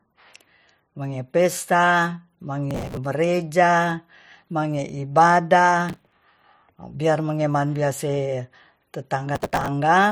mange pesta mange gereja mange ibadah biar mangeman biarse tetangga-tetangga